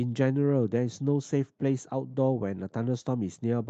in general there is no safe place outdoor when a thunderstorm is nearby